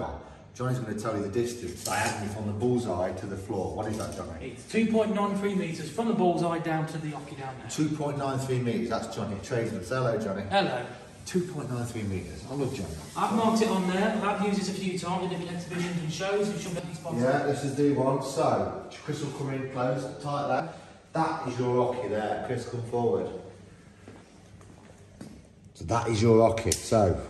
Johnny's going to tell you the distance diagonally from the bullseye to the floor. What is that, Johnny? It's 2.93 metres from the bullseye down to the oche down there. 2.93 metres, that's Johnny Tradesman. Hello, Johnny. Hello. 2.93 metres. I love John. I've marked it on there. I've used it a few times in different exhibitions and shows. It should be absolutely spot Yeah, this is the one. So, Chris will come in close, tight there. That is your oche there. Chris, come forward. So that is your oche. So,